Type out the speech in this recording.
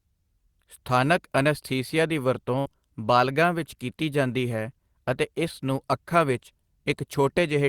ਸਥਾਨਕ ਅਨੱਸਥੀਸੀਆ ਦੀ ਵਰਤੋਂ ਬਾਲਗਾਂ ਵਿੱਚ ਕੀਤੀ ਜਾਂਦੀ ਹੈ ਅਤੇ ਇਸ ਨੂੰ ਅੱਖਾਂ ਵਿੱਚ ਇੱਕ ਛੋਟੇ ਜਿਹੇ